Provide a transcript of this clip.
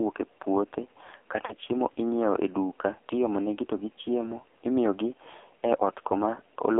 kowuok e puothe kata chiemo inyieo e duka tiomonegi to gichiemo imiyogi e ot koma